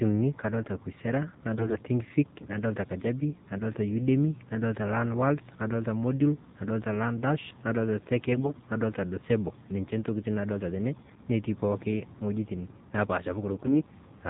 uni. Kadolta kosera, nadolta  tinkfik, nadolta kajabi, nadolta  yudemi, nadolta lanwolds, nadolta modul, kadolta landash, nadolta tekebo, nadolta dosebo, ninche ntokitin nadolta tene netii pooki wuejitin napaasha pokira okuni